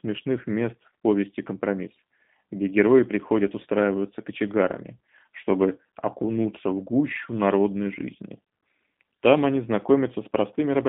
смешных мест в повести «Компромисс», где герои приходят устраиваться кочегарами, чтобы окунуться в гущу народной жизни. Там они знакомятся с простыми